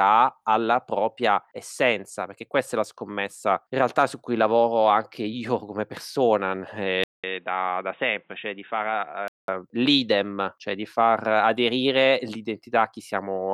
alla propria essenza, perché questa è la scommessa in realtà su cui lavoro anche io come persona eh, da, da, sempre, cioè di far eh, l'idem, cioè di far aderire l'identità a chi siamo,